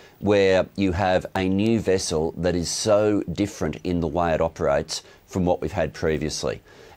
where you have a new vessel that is so different in the way it operates from what we've had previously.